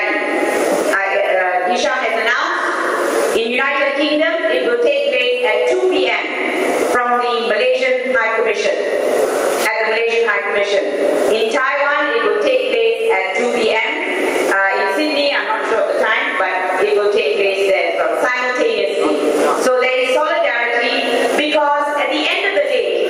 I, uh, Hisham uh, has announced in United Kingdom it will take place at 2 p.m. from the Malaysian High Commission at the Malaysian High Commission. In Taiwan, it will take place at 2 p.m. Uh, in Sydney, I'm not sure of the time, but it will take place there as well, simultaneously. So there is solidarity because at the end of the day,